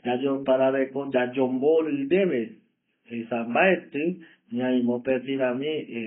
yayoparareko yayembori reve esa mbaeti ñai mopetirami